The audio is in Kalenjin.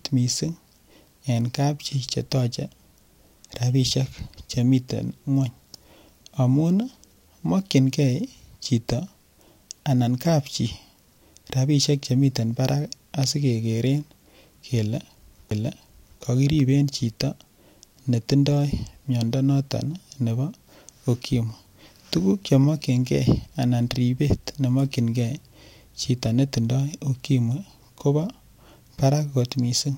kot mising en kapchi Che toche rabisiek Che miten ngwony amun mokyingei chito anan kapchi rabisiek Che miten barak asikekeren kele ko kokiriben chito ne tindoi miondo noton nebo ukimwi tuguk anan ribet ne mokyingei chito ne tindoi ukimwi kobo barak kot mising